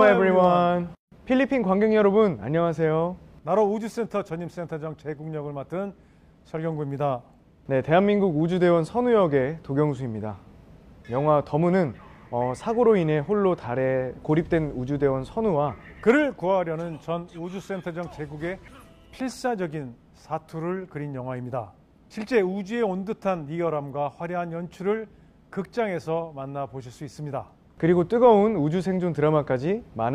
everyone. 필리핀 관객 여러분 안녕하세요. 나로 우주센터 전임센터장 제국역을 맡은 설경구입니다. 네, 대한민국 우주대원 선우역의 도경수입니다. 영화 더문은 어, 사고로 인해 홀로 달에 고립된 우주대원 선우와 그를 구하려는 전 우주센터장 제국의 필사적인 사투를 그린 영화입니다. 실제 우주에 온 듯한 리얼함과 화려한 연출을 극장에서 만나보실 수 있습니다. 그리고 뜨거운 우주 생존 드라마까지 많은